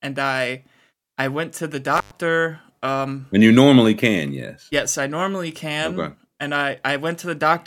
and I I went to the doctor. Um, you normally can, yes. Yes, I normally can. Okay. And I, I went to the doctor